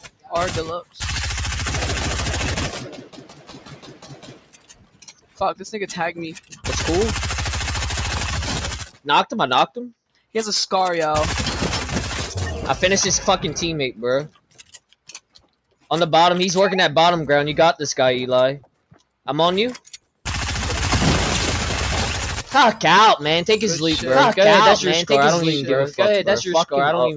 or deluxe. Fuck, this nigga tagged me. That's cool. Knocked him, I knocked him. He has a scar, y'all. I finished his fucking teammate, bro. On the bottom, he's working that bottom ground. You got this guy, Eli. I'm on you. Fuck out, man. Take his leap, bro. Go ahead. That's your scar. I don't even give a fuck, bro. Fuck him up,